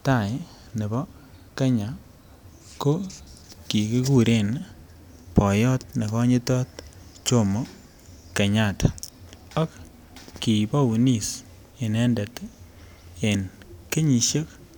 taii nebo Kenya ko kikikuren boyot nekonyitot Jomo kenyatta ak kibounis inendet en kenyishek